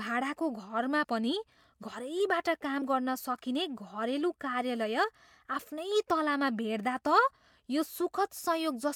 भाडाको घरमा पनि घरैबाट काम गर्न सकिने घरेलु कार्यालय आफ्नै तलामा भेट्दा त यो सुखद् संयोग